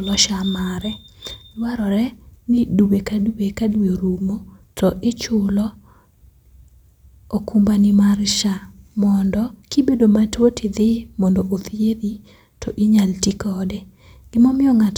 SHA mare . Dwarore ni dwe ka dwe ka dwe orumo, to ichulo okumbani mar SHA mondo kibedo matuo tidhi mondo othiedhi tinyal ti kode. Gimomiyo ng'ato